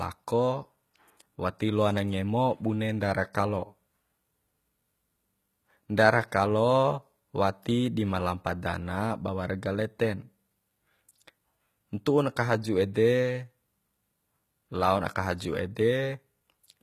lako wati loa na ngemo bune ndara kalo ndara kalo wati di ma lampa dana ba wara galeten ntu'u aka haju ede laon aka haju ede